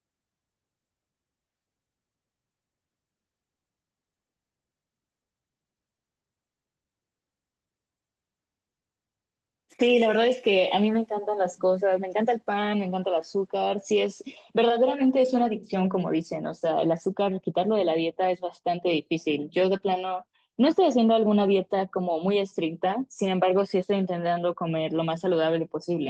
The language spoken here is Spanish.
Sí, la verdad es que a mí me encantan las cosas, me encanta el pan, me encanta el azúcar, sí es, verdaderamente es una adicción, como dicen, o sea, el azúcar, quitarlo de la dieta es bastante difícil. Yo de plano no estoy haciendo alguna dieta como muy estricta, sin embargo, sí estoy intentando comer lo más saludable posible,